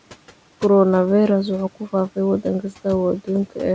Coronavirus wuxuu ku faafay waddan kasta oo adduunka